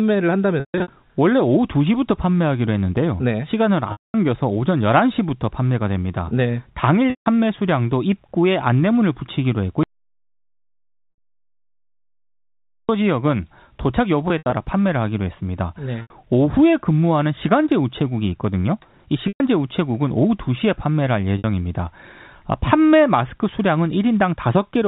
판매를 한다면서요? 원래 오후 2시부터 판매하기로 했는데요. 네. 시간을 앞당겨서 오전 11시부터 판매가 됩니다. 네. 당일 판매 수량도 입구에 안내문을 붙이기로 했고요. 지역은 도착 여부에 따라 판매를 하기로 했습니다. 네. 오후에 근무하는 시간제 우체국이 있거든요. 이 시간제 우체국은 오후 2시에 판매를 할 예정입니다. 아, 판매 마스크 수량은 1인당 5개로